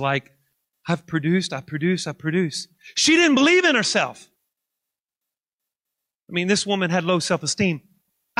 like, I've produced, I produce, I produce. She didn't believe in herself. I mean, this woman had low self esteem.